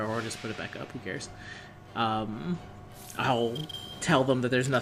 or just put it back up. Who cares? Um, I'll tell them that there's